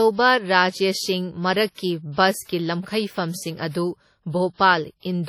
ꯑꯆꯧꯕ ꯔꯥꯖ꯭ꯌꯁꯤꯡ ꯃꯔꯛꯀꯤ ꯕꯁꯀꯤ ꯂꯝꯈꯩꯐꯝꯁꯤꯡ ꯑꯗꯨ ꯚꯣꯄꯥꯜ,